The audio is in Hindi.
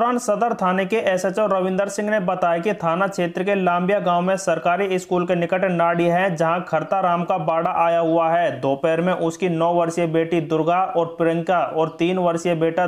दौरान सदर थाने के एस रविंदर सिंह ने बताया की थाना क्षेत्र के लांबिया गाँव में सरकारी स्कूल के निकट नाड़ी है जहाँ खरता राम का बाड़ा आया हुआ है दोपहर में उसकी नौ वर्षीय बेटी दुर्गा और प्रियंका और तीन वर्षीय बेटा